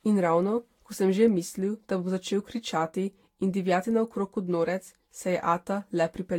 In ravno ko sem že mislil, da bom začel kričati in divjati naokrog kot norec, se je ata le